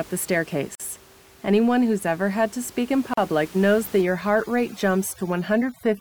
up the staircase. Anyone who's ever had to speak in public knows that your heart rate jumps to 150